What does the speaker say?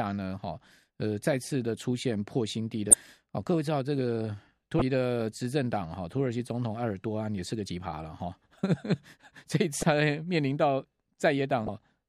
呢，哈呃再次的出现破新低的哦各位知道这个土其的执政党哈，土耳其总统埃尔多安也是个奇葩了哈，这一次他面临到在野党哈